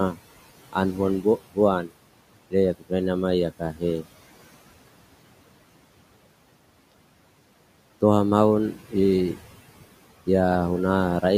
anhuan bo huan le yakif namayaka he toha mahun i ya huna raise